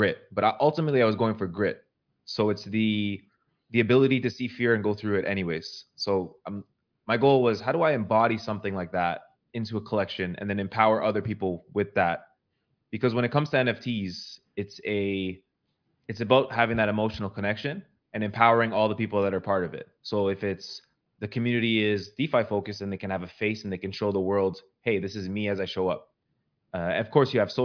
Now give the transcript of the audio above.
grit. But I, ultimately, I was going for grit. So it's the the ability to see fear and go through it anyways. So um, my goal was how do I embody something like that into a collection and then empower other people with that? Because when it comes to NFTs, it's a it's about having that emotional connection and empowering all the people that are part of it. So if it's the community is DeFi focused and they can have a face and they can show the world, hey, this is me as I show up uh, of course, you have